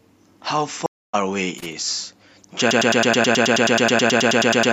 how far away is Jalan